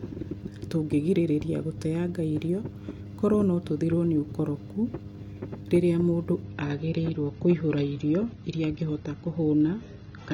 Tũngĩgirĩrĩria gũteanga irio korwo no tũthirwo nĩ ũkoroku rĩrĩa mũndũ agĩrĩirwo kũihũra irio iria angĩhota kũhũna,